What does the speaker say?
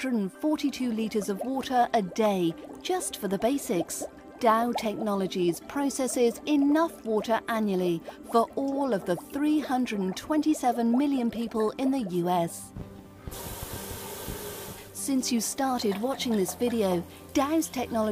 242 litres of water a day just for the basics. Dow Technologies processes enough water annually for all of the 327 million people in the US. Since you started watching this video, Dow's technology